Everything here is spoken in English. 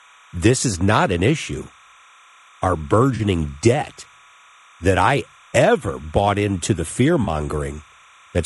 this is not an issue. Our burgeoning debt that I ever bought into the fear mongering that